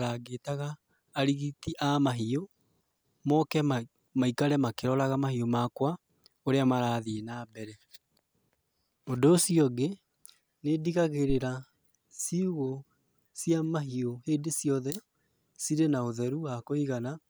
ngĩtaga arigiti a mahiũ, moke maikare makĩroraga mahĩu makwa ũria marathiĩ na mbere. Ũndũ ũcio ũngĩ nĩndigagĩrĩra ciugũ cia mahiũ hĩndĩ ciothe cirĩ na ũtheru wa kũigana